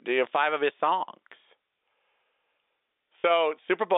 you know, five of his songs. So Super Bowl's